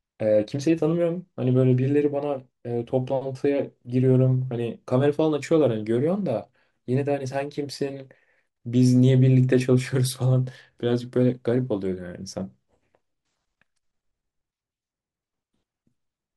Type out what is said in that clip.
E, kimseyi tanımıyorum. Hani böyle birileri bana e, toplantıya giriyorum. Hani kamera falan açıyorlar hani görüyorsun da yine de hani sen kimsin? Biz niye birlikte çalışıyoruz falan. Birazcık böyle garip oluyor yani insan.